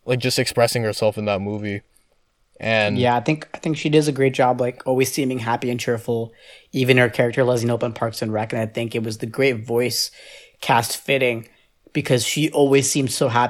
like just expressing herself in that movie. And yeah, I think I think she does a great job, like always seeming happy and cheerful. Even her character Leslie Knope on Parks and Rec, and I think it was the great voice cast fitting because she always seemed so happy,